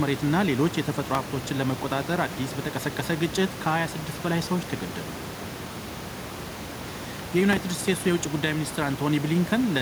መሬትና ሌሎች የተፈጥሮ ሀብቶችን ለመቆጣጠር አዲስ በተቀሰቀሰ ግጭት ከ26 በላይ ሰዎች ተገደሉ። የዩናይትድ ስቴትሱ የውጭ ጉዳይ ሚኒስትር አንቶኒ ብሊንከን